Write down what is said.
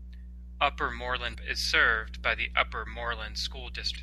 Upper Moreland is served by the Upper Moreland School District.